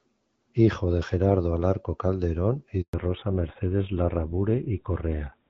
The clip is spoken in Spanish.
Hijo de Gerardo Alarco Calderón y Rosa Mercedes Larrabure y Correa.